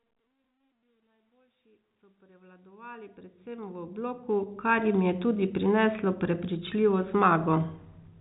sprejem ni bil najboljši, so prevladovali predvsem v bloku, kar jim je tudi prineslo prepričljivo zmago.